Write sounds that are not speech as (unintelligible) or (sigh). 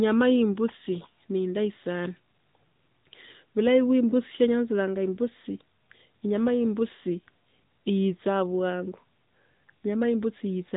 inyama ya imbusi ni indayi sana. Bhulayi bwa imbusi (unintelligible) kha imbusi, inyama ya imbusii yicha bwangu, inyama imbusi yicha